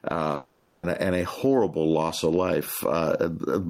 uh, and, a horrible loss of life. Uh, by